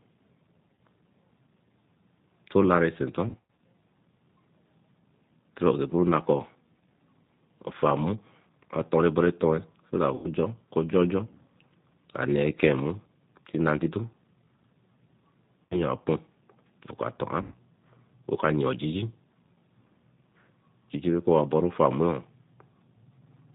talare sinton usekporen nako famu a toru egbere toen so that ekwe njo ekwe njenja Ka nee ke nmu ki nna intito tayanpu tonaa oka napiajiji ojyi rafan